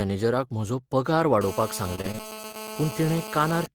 मॅनेजराक म्हजो पगार वाडोवपाक सांगलें पूण तिणें कानार